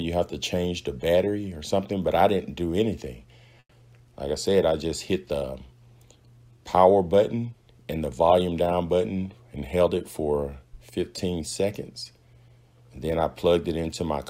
you have to change the battery or something, but I didn't do anything. Like I said, I just hit the power button and the volume down button and held it for 15 seconds. And then I plugged it into my